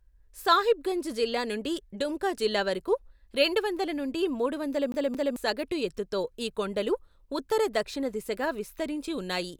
సాహిబ్గంజ్ జిల్లా నుండి డుమ్కా జిల్లా వరకు, రెండువందల నుండి మూడు వందల సగటు ఎత్తుతో ఈ కొండలు ఉత్తర దక్షిణ దిశగా విస్తరించి ఉన్నాయి.